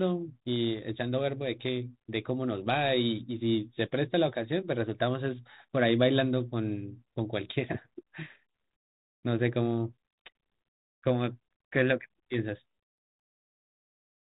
y echando verbo de qué, de cómo nos va y, y si se presta la ocasión, pues resultamos es por ahí bailando con, con cualquiera. No sé cómo, cómo, qué es lo que piensas.